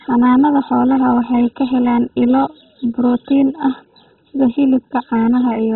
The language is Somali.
Xanaanada xoolaha waxa ay ka helaan ilo borotiin ah sida hilibka, caanaha, iyo